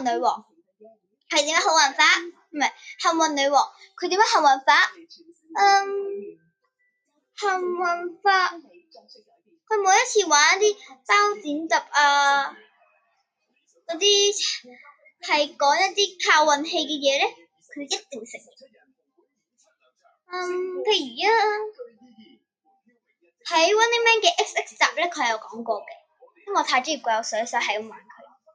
运女王，系点样好运法？唔系幸运女王，佢点样幸运法？嗯，幸运法，佢每一次玩一啲包剪揼啊，嗰啲系讲一啲靠运气嘅嘢咧，佢一定会嘅。嗯，譬如啊，喺《Running Man》嘅 X X 集咧，佢有讲过嘅，因为我太中意怪我水水系咁玩。